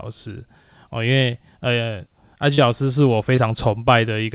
老师哦，因为呃，IG 老师是我非常崇拜的一